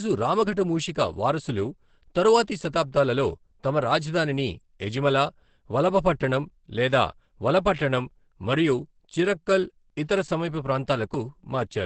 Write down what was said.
రామఘట మూషిక వారసులు తరువాతి శతాబ్దాలలో తమ రాజధానిని ఎజిమల, వలభపట్టణం లేదా వలపట్టణం మరియు చిరక్కల్, ఇతర సమీప ప్రాంతాలకు మార్చారు.